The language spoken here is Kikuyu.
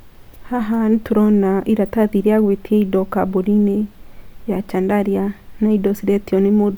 Haha nĩ tũrona iratathi rĩa gũitia indo kambũninĩ ya Chandaria, nĩ indo ciretio nĩ mũndũ